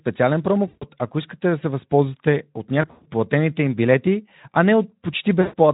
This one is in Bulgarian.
специален промокод, ако искате да се възползвате от някои от платените им билети, а не от почти безплатния